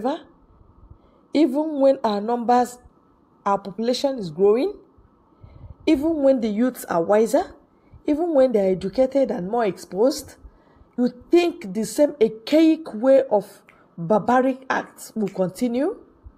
Even when our numbers our population is growing. Even when the youths are wiser, even when they are educated and more exposed, you think the same archaic way of barbaric acts will continue?